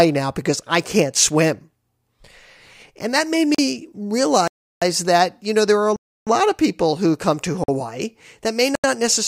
now because I can't swim. And that made me realize that, you know, there are a lot of people who come to Hawaii that may not